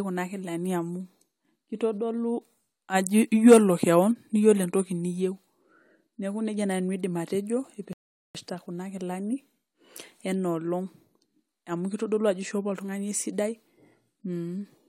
kuna kilani amu litodolu ajo iyolo keon iyolo entoki niyeu neaku ina nanu aidim atejo ipirta kuna kilani enaalong amu kitadolu ajo kishopo oltungani esida, mmh